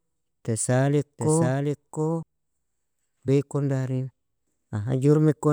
tasaliko, wekon darin, aha jurmikon